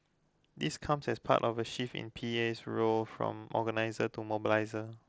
this comes as part of a shift in PA's role from organiser to mobiliser